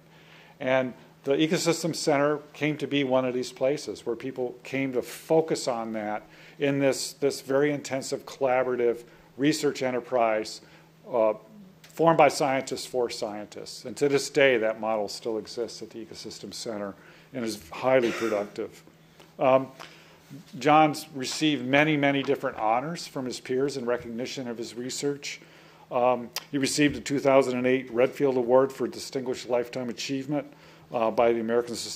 And the Ecosystem Center came to be one of these places where people came to focus on that in this, this very intensive collaborative research enterprise uh, formed by scientists for scientists. And to this day, that model still exists at the Ecosystem Center and is highly productive. Um, John's received many, many different honors from his peers in recognition of his research. Um, he received the 2008 Redfield Award for Distinguished Lifetime Achievement uh, by the American